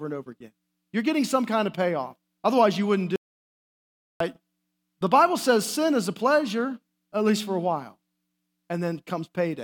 and over again. You're getting some kind of payoff. Otherwise, you wouldn't do Right? The Bible says sin is a pleasure, at least for a while, and then comes payday.